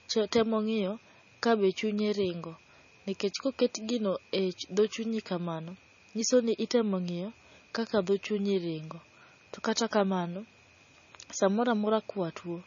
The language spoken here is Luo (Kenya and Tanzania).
temo ng'iyo ka be chunye ringo nikech koket gino edho chunyi kamano nyiso ni itemo ng'iyo kaka dho chunyi ringo. To kata kamano samoro amora ka watuo